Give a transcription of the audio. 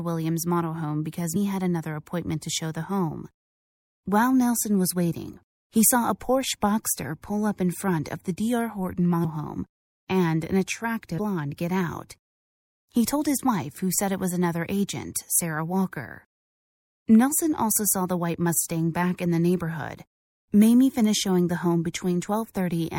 Williams model home because Mamie had another appointment to show the home. While Nelson was waiting, he saw a Porsche Boxster pull up in front of the D.R. Horton model home and an attractive blonde get out. He told his wife, who said it was another agent, Sarah Walker. Nelson also saw the white Mustang back in the neighborhood. Mamie finished showing the home between 12:30